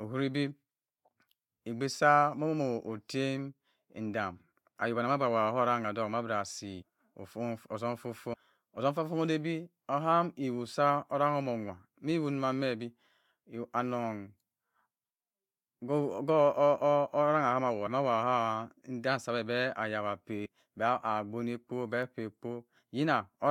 uwuribi egbesa mommo otem ndam ayok boneh mma pah orenghe do ma-bara asi otom fuh fuh otom fuh fuh odebi oham ewusa orangha moh onwa meh ewun wuma meh ebi anong ayawa peh beh mah gbon ekpobeh peh ekpo yina